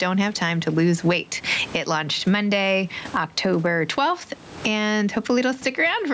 Don't Have Time to Lose Weight. It launched Monday, October 12th, and hopefully it'll stick around for